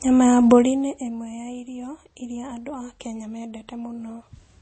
Nyama ya mbũri nĩ ĩmwe ya irio iria andũ a Kenya mendete mũno.